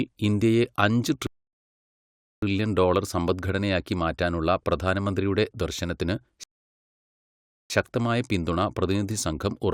ഇന്ത്യയെ അഞ്ച് trillion dollar സമ്പദ്ഘടനയാക്കി മാറ്റാനുള്ള പ്രധാനമന്ത്രിയുടെ ദർശനത്തിന് ശക്തമായ പിന്തുണ പ്രതിനിധി സംഘം